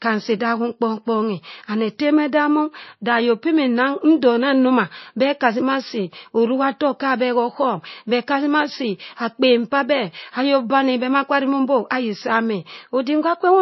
ham sii daghum kpong kpong eh. And efem edamum da ayok ọ'imin nnang ndona nnoma beh kha ssima assi oruka tok kha abe gha aghọm. Beh kha asima asii akpen p'abe. Ayok bani beh ma kwa rimum mbi o, ayi sam e. Odik ngwa kwa